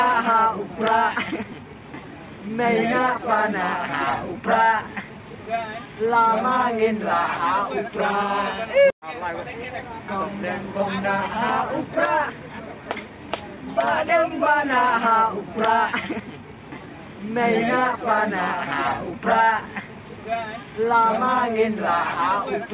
ha na Naina bana ha upra Lamangin ra ha upra kondang na ha upra Badang bana ha upra Naina na ha upra Lamangin raha upra